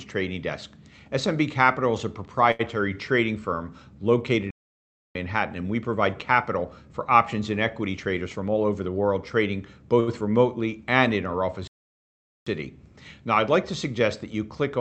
Trading Desk. SMB Capital is a proprietary trading firm located Manhattan, and we provide capital for options and equity traders from all over the world trading both remotely and in our offices City. Now, I'd like to suggest that you click